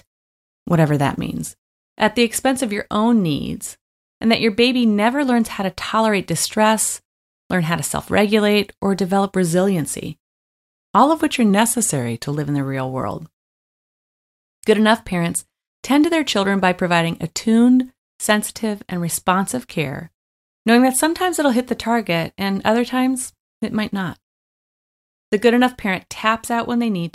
whatever that means, at the expense of your own needs and that your baby never learns how to tolerate distress, learn how to self regulate, or develop resiliency, all of which are necessary to live in the real world. Good enough parents tend to their children by providing attuned, sensitive, and responsive care, knowing that sometimes it'll hit the target and other times it might not. The good enough parent taps out when they need